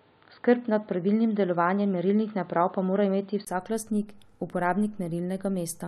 Skrb nad pravilnim delovanjem merilnih naprav pa mora imeti vsak lastnik, uporabnik merilnega mesta.